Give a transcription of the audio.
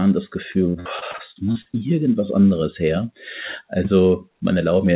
das Gefühl, boah, es muss irgendwas anderes her. Also man erlaube mir